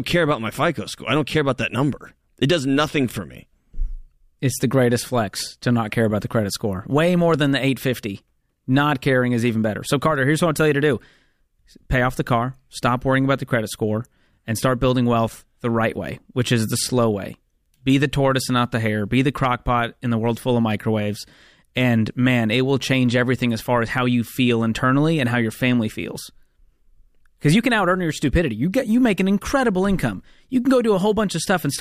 care about my FICO score. I don't care about that number. It does nothing for me. It's the greatest flex to not care about the credit score. Way more than the 850. Not caring is even better. So, Carter, here's what i tell you to do pay off the car, stop worrying about the credit score, and start building wealth the right way, which is the slow way. Be the tortoise and not the hare. Be the crockpot in the world full of microwaves. And man, it will change everything as far as how you feel internally and how your family feels because you can out earn your stupidity. You get you make an incredible income. You can go do a whole bunch of stuff and